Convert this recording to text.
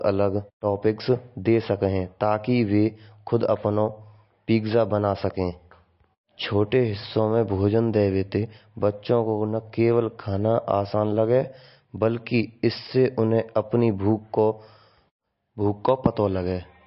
अलग-अलग टॉपिक्स दे सके। ताकि वे अपना खुद अलग-अलग पिज्जा बना सके। छोटे हिस्सों में भोजन देने से बच्चों को न केवल खाना आसान लगे बल्कि इससे उन्हें अपनी भूख का पता लगे।